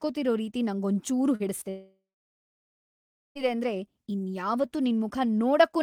ನಡ್ಕೋತಿರೋ ರೀತಿ ನಂಗೊಂಚೂರೂ ಹಿಡಿಸ್ತಿಲ್ಲ, ಬಂದಿದೆ ಅಂದ್ರೆ ಇನ್ಯಾವತ್ತೂ ನಿನ್ಮುಖ ನೋಡಕ್ಕೂ